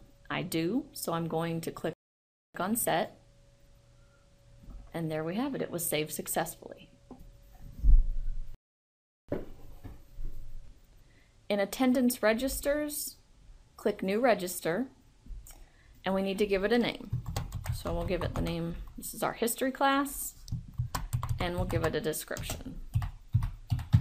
I do, so I'm going to click on set. And there we have it, it was saved successfully. in attendance registers, click new register, and we need to give it a name. So we'll give it the name, this is our history class, and we'll give it a description.